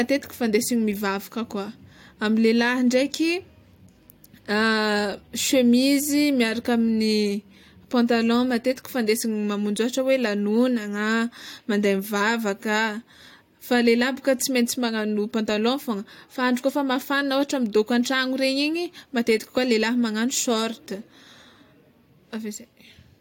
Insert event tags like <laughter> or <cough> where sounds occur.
matetiky fandesy mivavaka koa; amy lelah ndraiky <hesitation> chemizy miaraka amin'ny pantalon matetiky fandesigny mamonjy ôhatra hoe lagnognana, mande mivavaka fa lelah baka tsy maintsy magnagno pantalon fôgna, fa andro kôfa mafana ôhatra midôko an-tragno regny igny matetiky koa lelah magnagno sôrta aveo zay.